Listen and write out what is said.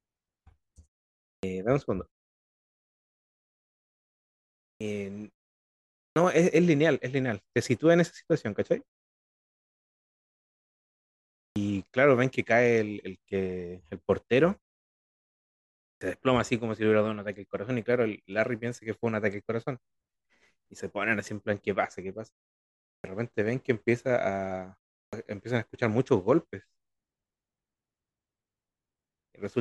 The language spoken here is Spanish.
Eh, dame un segundo. Eh, No, es, es lineal, es lineal. Te sitúa en esa situación, ¿cachai? Y claro, ven que cae el, el que, el portero y se desploma así como si le hubiera dado un ataque al corazón. Y claro, el Larry piensa que fue un ataque al corazón. Y se ponen así en plan, ¿qué pasa? ¿Qué pasa? Y de repente ven que empieza a, a- empiezan a escuchar muchos golpes. Y resulta